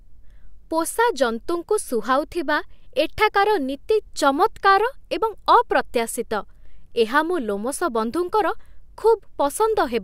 ପୋଷାଜନ୍ତୁଙ୍କୁ ସୁହାଉଥିବା ଏଠାକାର ନୀତି ଚମତ୍କାର ଏବଂ ଅପ୍ରତ୍ୟାଶିତ, ଏହା ମୋ ଲୋମଶ ବନ୍ଧୁଙ୍କର ଖୁବ୍ ପସନ୍ଦ